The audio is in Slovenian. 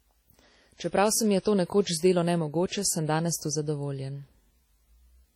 Čeprav se mi je to nekoč zdelo nemogoče, sem danes tu zadovoljen.